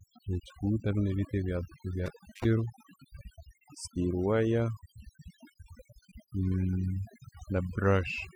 echikuuta binno ebintu ebyabulikiro, steel wire na'brush.